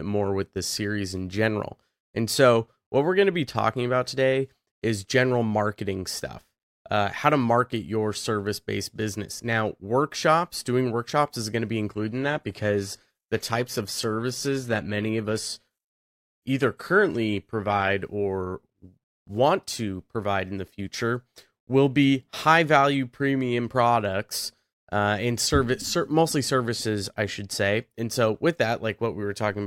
more with this series in general. And so, what we're going to be talking about today is general marketing stuff. Uh, how to market your service based business. Now, workshops, doing workshops is going to be included in that because the types of services that many of us either currently provide or want to provide in the future will be high value premium products uh, in service, ser- mostly services, I should say. And so, with that, like what we were talking